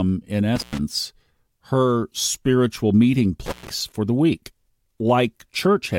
in essence her spiritual meeting place for the week, like church